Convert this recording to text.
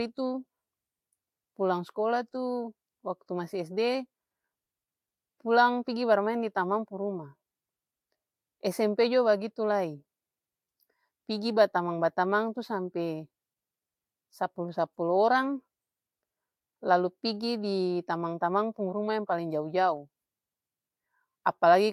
tuh pulang skola tuh waktu masi sd, pulang pigi barmaeng ditamang pung ruma, smp jua bagitu lai. Pigi batamang-batamang tuh sampe sapulu-sapulu orang lalu pigi di tamang-tamang pung ruma yang paleng jao-jao. Apalagi